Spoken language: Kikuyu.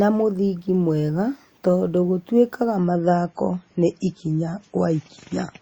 na mũthingi mwega tũndũ gũtwikaga mathako ni ikinya gwa ikinya.